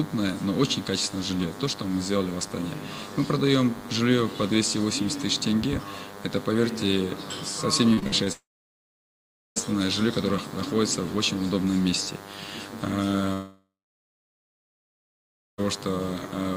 доступное, но очень качественное жилье. То, что мы сделали в Астане. Мы продаем жилье по 280 тысяч тенге. Это, поверьте, совсем небольшая качественное жилье, которое находится в очень удобном месте. Э, того, что э,